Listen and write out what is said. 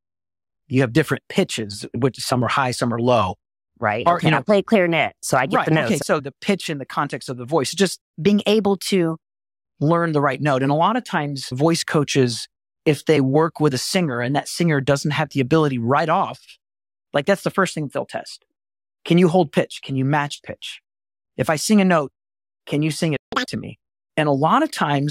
you have different pitches, which some are high, some are low. Right. Or, okay, you know, I play clarinet, so I get right, the notes. Okay, so the pitch in the context of the voice, just being able to learn the right note. And a lot of times voice coaches, if they work with a singer and that singer doesn't have the ability right off, like that's the first thing they'll test. Can you hold pitch? Can you match pitch? If I sing a note, can you sing it back to me? And a lot of times